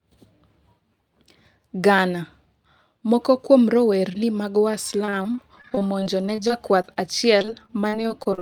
Ghana:Moko kuom rowerni mag waslam omonjone jakwath achiel maneokoro